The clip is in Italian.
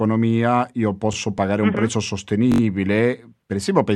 economia io posso pagare un uh-huh. prezzo sostenibile, per esempio